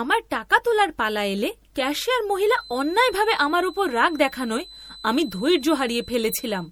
আমার টাকা তোলার পালা এলে ক্যাশিয়ার মহিলা অন্যায়ভাবে আমার ওপর রাগ দেখানোয় আমি ধৈর্য হারিয়ে ফেলেছিলাম।